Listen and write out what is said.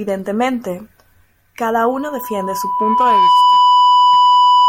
Evidentemente, cada uno defiende su punto de vista.